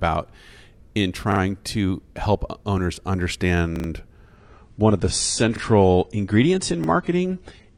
about in trying to help owners understand one of the central ingredients in marketing